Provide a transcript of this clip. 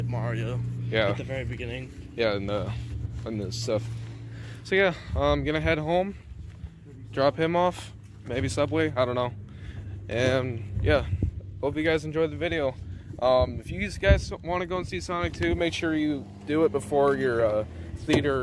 Mario yeah. at the very beginning. Yeah, and the, uh, and the stuff. So yeah, I'm gonna head home, drop him off, maybe Subway, I don't know. And yeah, hope you guys enjoyed the video. Um, if you guys want to go and see Sonic 2, make sure you do it before your uh, theater